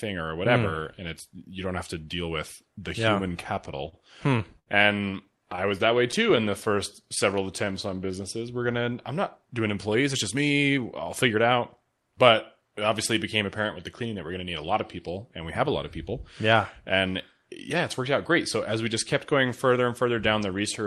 thing or whatever, hmm. and it's you don't have to deal with the yeah. human capital. Hmm. And I was that way too in the first several attempts on businesses. We're gonna, I'm not doing employees. It's just me. I'll figure it out. But it obviously became apparent with the cleaning that we're gonna need a lot of people, and we have a lot of people. Yeah. And yeah, it's worked out great. So as we just kept going further and further down the research